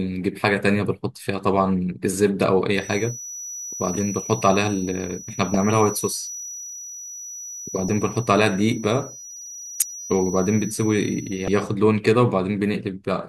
وبنجيب حاجة تانية بنحط فيها طبعا الزبدة أو أي حاجة وبعدين بنحط عليها ال... إحنا بنعملها وايت صوص وبعدين بنحط عليها الدقيق بقى وبعدين بتسيبه ي- ياخد لون كده وبعدين بنقلب بقى-